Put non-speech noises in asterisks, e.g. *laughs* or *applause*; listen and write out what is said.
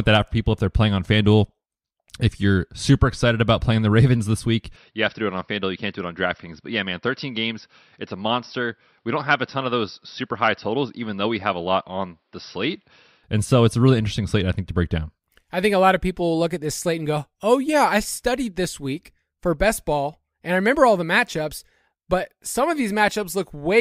that out for people if they're playing on FanDuel. If you're super excited about playing the *laughs* Ravens this week, you have to do it on FanDuel. You can't do it on DraftKings. But yeah, man, 13 games, it's a monster. We don't have a ton of those super high totals, even though we have a lot on the slate. And so it's a really interesting slate, I think, to break down. I think a lot of people will look at this slate and go, oh, yeah, I studied this week for best ball, and I remember all the matchups, but some of these matchups look way